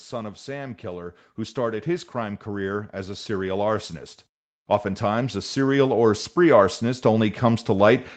son of Sam Keller, who started his crime career as a serial arsonist. Oftentimes, a serial or spree arsonist only comes to light